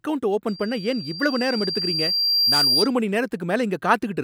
அக்கவுண்ட்ட open பண்ண ஏன் இவ்வளவு நேரம் எடுக்குறீங்க? நான் ஒரு மணிநேரத்துக்கு மேல இங்க காத்துக்கிட்டு